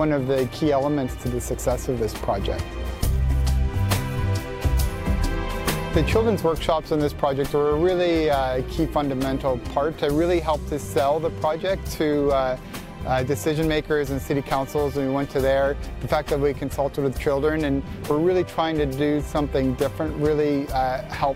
of the key elements to the success of this project. The children's workshops on this project are a really uh, key fundamental part to really help to sell the project to uh, uh, decision makers and city councils and we went to there. The fact that we consulted with children and we're really trying to do something different really uh, helped